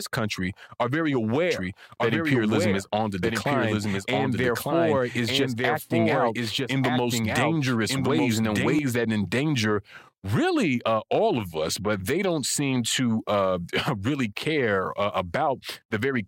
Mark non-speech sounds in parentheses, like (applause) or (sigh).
country are very aware that imperialism is on the decline and therefore is just acting out in the most dangerous ways and in ways that endanger really uh, all of us, but they don't seem to uh, (laughs) really care uh, about the very